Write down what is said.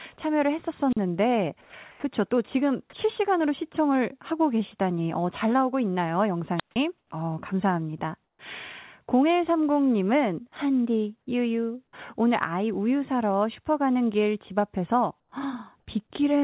참여를 했었었는데, 그쵸. 또 지금 실시간으로 시청을 하고 계시다니, 어, 잘 나오고 있나요? 영상이. 어, 감사합니다. 0130님은 한디 유유 오늘 아이 우유 사러 슈퍼 가는 길 집 앞에서 헉, 빗길에